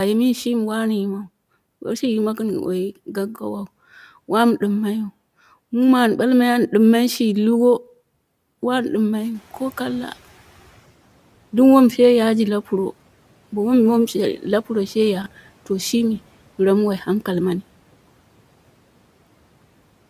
Ayimi shimi wan yimau woshi yima gin gaggawa wam dim ma yiwu. Mumi and balmai an dimmai shi hwo. wan dimmaiyu ko kalla, dum wom she ya ji lapuro. Bo wom shi mi wai hankali mani